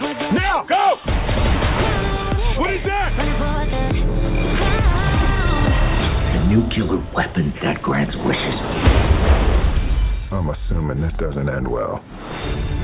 Now, go! What is that? It's a nuclear weapon that grants wishes. I'm assuming this doesn't end well.